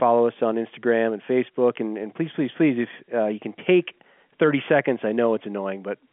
Follow us on Instagram and Facebook. And, and please, please, please, if uh, you can take 30 seconds, I know it's annoying, but